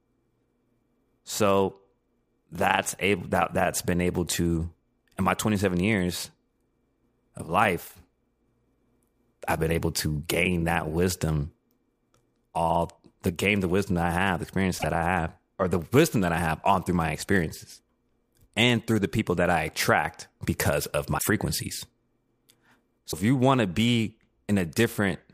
So that's able that that's been able to in my 27 years of life I've been able to gain that wisdom all the game, the wisdom that I have, the experiences that I have, or the wisdom that I have on through my experiences and through the people that I attract because of my frequencies. So if you want to be in a different